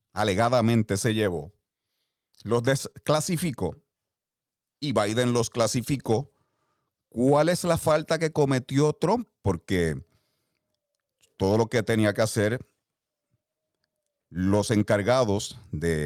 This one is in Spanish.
alegadamente se llevó, los desclasificó y Biden los clasificó, ¿cuál es la falta que cometió Trump? Porque todo lo que tenía que hacer los encargados de